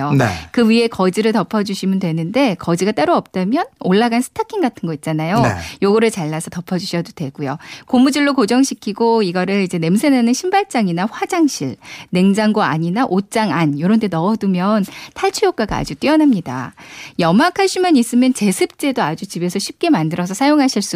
네. 그 위에 거즈를 덮어 주시면 되는데 거즈가 따로 없다면 올라간 스타킹 같은 거 있잖아요. 네. 요거를 잘라서 덮어 주셔도 되고요. 고무줄로 고정시키고 이거를 이제 냄새 나는 신발장이나 화장실, 냉장고 안이나 옷장 안 요런 데 넣어 두면 탈취 효과가 아주 뛰어납니다. 염화 칼슘만 있으면 제습제도 아주 집에서 쉽게 쉽게 만들어서 사용하실 수가